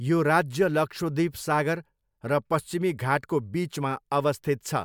यो राज्य लक्षद्वीप सागर र पश्चिमी घाटको बिचमा अवस्थित छ।